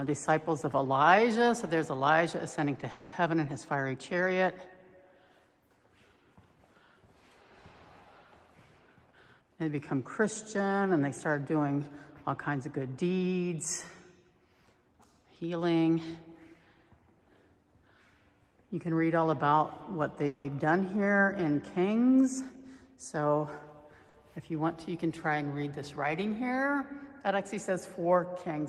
disciples of Elijah. So there's Elijah ascending to heaven in his fiery chariot. They become Christian and they start doing all kinds of good deeds, healing. You can read all about what they've done here in Kings. So if you want to, you can try and read this writing here. That actually says 4 Kings